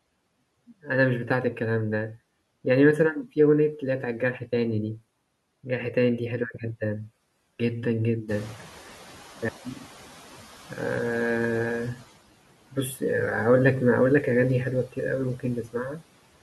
أنا مش بتاعت الكلام ده يعني مثلا في أغنية اللي هي بتاعت جرح تاني دي جرح تاني دي حلوة جدا جدا جدا آه بص أقول لك ما أقول لك أغاني حلوة كتير أوي ممكن تسمعها